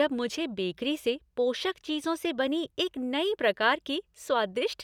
जब मुझे बेकरी से पोषक चीज़ों से बनी एक नई प्रकार की स्वादिष्ट